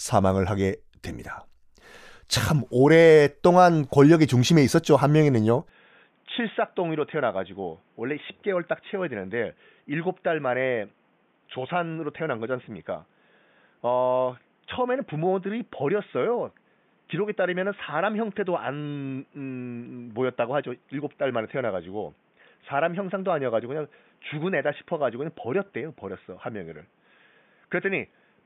사망을 하게 됩니다. 참 오랫동안 권력의 중심에 있었죠. 한명희는요. 칠삭동이로 태어나가지고 원래 10개월 딱 채워야 되는데 7달 만에 조산으로 태어난 거지 않습니까? 어, 처음에는 부모들이 버렸어요. 기록에 따르면 사람 형태도 안 음, 보였다고 하죠. 7달 만에 태어나가지고 사람 형상도 아니어가지고 그냥 죽은 애다 싶어가지고 그냥 버렸대요. 버렸어 한명이를 그랬더니